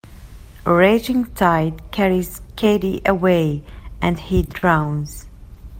A raging tide carries Cady away, and he drowns.